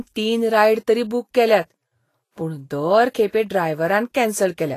तीन रायड तरी बूक केल्यात, पूण दर खेपे ड्रायव्हरान कॅन्सल केल्यात.